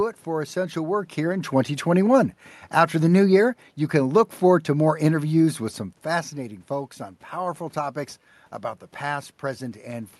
it for Essential Work here in 2021. After the new year, you can look forward to more interviews with some fascinating folks on powerful topics about the past, present, and